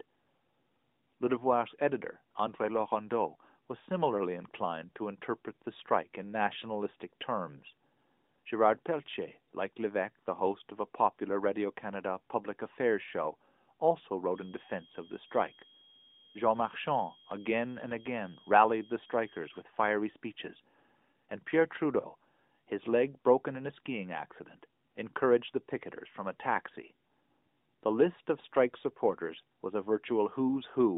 Le Devoir's editor, André Laurendeau, was similarly inclined to interpret the strike in nationalistic terms. Gerard Pelletier, like Lévesque, the host of a popular Radio Canada public affairs show, also wrote in defense of the strike. Jean Marchand again and again rallied the strikers with fiery speeches, and Pierre Trudeau, his leg broken in a skiing accident, encouraged the picketers from a taxi. The list of strike supporters was a virtual who's who